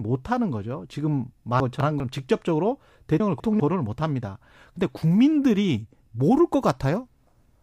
못 하는 거죠. 지금 말한 것처럼 직접적으로 대통령을 거론을 못 합니다. 근데 국민들이 모를 것 같아요?